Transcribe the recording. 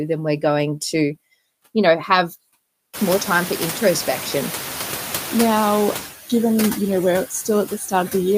then we're going to, you know, have more time for introspection. Now, given, you know, we're still at the start of the year